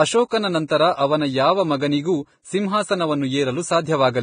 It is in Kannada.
ಅಶೋಕನ ನಂತರ ಅವನ ಯಾವ ಮಗನಿಗೂ ಸಿಂಹಾಸನವನ್ನು ಏರಲು ಸಾಧ್ಯವಾಗಲಿಲ್ಲ.